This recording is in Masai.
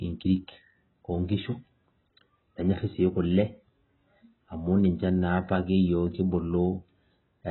nkirik oo nkishu, nenyorri sii kule. amu ninche apake naa iyiook kibulu,